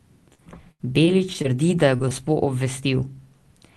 Belič trdi, da je gospo obvestil.